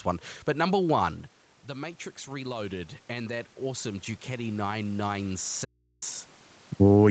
one. But number one, The Matrix Reloaded and that awesome Ducati 996. Oh,